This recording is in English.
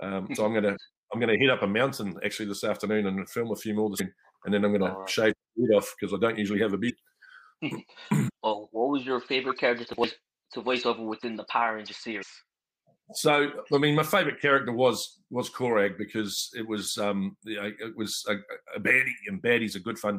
Um, so I'm going to. I'm going to head up a mountain actually this afternoon and film a few more this afternoon, and then I'm going to shave the beard off because I don't usually have a beard. well, what was your favorite character to voice to voice over within the Power Ranger series? So, I mean, my favourite character was was Koragg because it was um, you know, it was a, a, baddie, and baddies are good fun